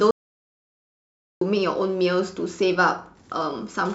those to make your own meals to save up um some